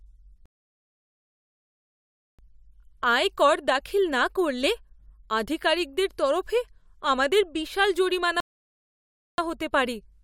আয়কর দাখিল না করলে, আধিকারিকদের তরফে আমাদের বিশাল জরিমানা হতে পারে।